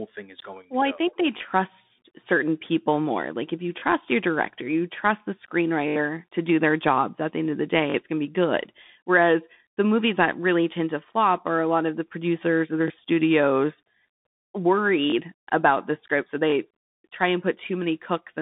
thing is going. Well, go. I think they trust certain people more. Like if you trust your director, you trust the screenwriter to do their jobs at the end of the day, it's going to be good. Whereas the movies that really tend to flop are a lot of the producers or their studios worried about the script. So they try and put too many cooks